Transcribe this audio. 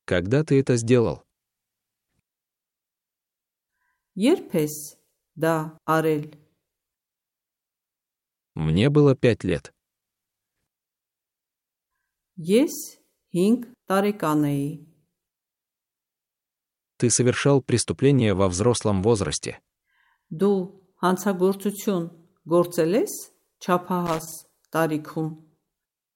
когда ты это сделал? Երբ да, Арель. Мне было пять лет. Ես хинг, тариканей. Ты совершал преступление во взрослом возрасте. Ду, հանցագործություն горцучун, горцелес, չափահաս տարիքում։